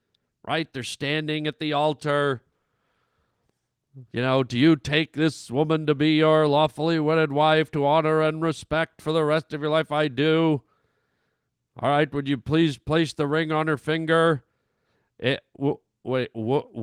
right? They're standing at the altar. You know, do you take this woman to be your lawfully wedded wife to honor and respect for the rest of your life? I do. All right, would you please place the ring on her finger? It, w- wait,